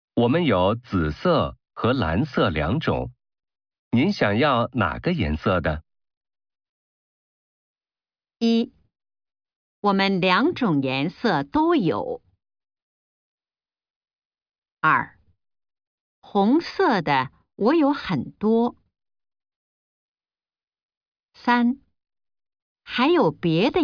我们有紫色和蓝色两种，您想要哪个颜色的？一，我们两种颜色都有。二，红色的我有很多。三，还有别的